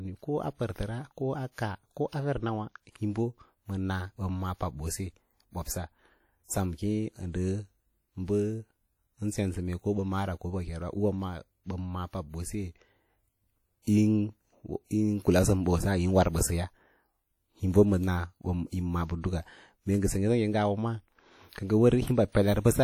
ko a pərtəra ko a kaa ko a fer nawa trim bo ma na bəm maꞌâ pabbose. ɓoɓosa sam ke ə ndə bə ən sen sə ko bə maꞌaraɓs ûwâ mas bəm maꞌā pabbose yin kula ma ɓosa yin war bəsəya hiu bo ms na yín ma’á ɓə duk, mee ngə sengge le ngawa maa kə ngə wər bə himba peleo bəs